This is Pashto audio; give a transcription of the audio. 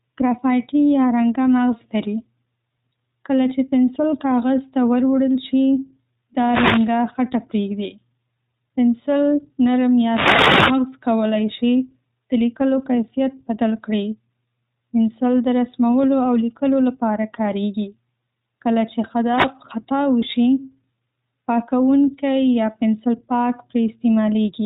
ګرافایټي یا رنګه مغز لري. کله چې پنسل کاغذ ته وروړل شي، دا رنګه خټه پرېږدي. پنسل نرم یا سخت مغز کولی شي د لیکلو کیفیت بدل کړي. پنسل د رسمولو او لیکلو لپاره کارېږي. کله چې خطا وشي، پاکونکی یا پنسل پاک پرې استعمالیږي.